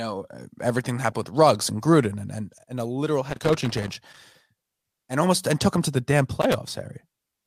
know uh, everything that happened with Ruggs and Gruden and, and and a literal head coaching change, and almost and took him to the damn playoffs, Harry.